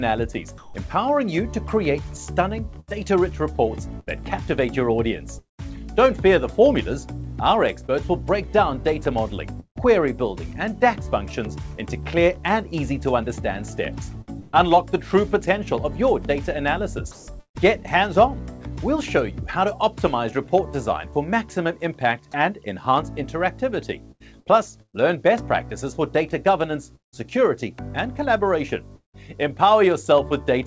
functionalities, empowering you to create stunning, data-rich reports that captivate your audience. Don't fear the formulas. Our experts will break down data modeling, query building, and DAX functions into clear and easy to understand steps Unlock the true potential of your data analysis. Get hands-on. We'll show you how to optimize report design for maximum impact and enhance interactivity. Plus, learn best practices for data governance, security, and collaboration. Empower yourself with data.